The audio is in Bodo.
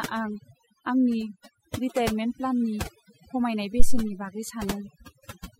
आं आंनि रिटायारमेन्ट प्लाननि खमायनाय बेसेननि बागै सानो,